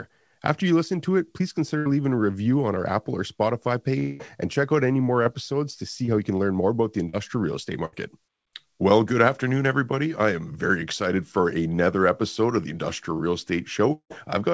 After you listen to it, please consider leaving a review on our Apple or Spotify page and check out any more episodes to see how you can learn more about the industrial real estate market. Well, good afternoon, everybody. I am very excited for another episode of the Industrial Real Estate Show. I've got